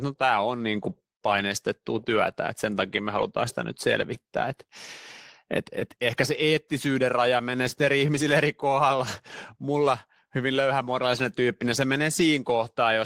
että no tämä on niin kuin paineistettua työtä, että sen takia me halutaan sitä nyt selvittää, että et, et ehkä se eettisyyden raja menee sitten eri ihmisille eri kohdalla. Mulla hyvin löyhämoraalisena tyyppinä se menee siinä kohtaa, jos